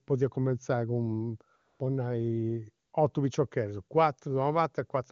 podia cumenzai cun, po nai, piciocheddus, cuatru a una parti e cuatru